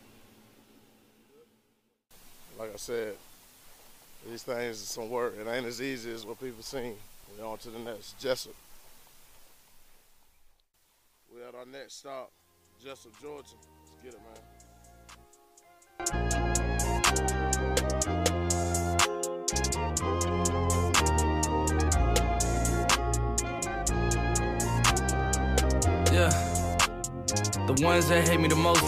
Like I said, these things do some work. It ain't as easy as what people seem. We're on to the next. Jesup. we at our next stop, Jesup, Georgia. Let's get it, man. Yeah. The ones that hate me the most